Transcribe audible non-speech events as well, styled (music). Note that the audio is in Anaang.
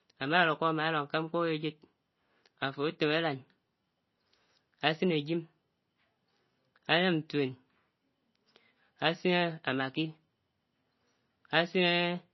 uyèyèd àfò átèm ádán ásin áyim álàm ntuèn ásin èhn ámaggi ásin (hesitation)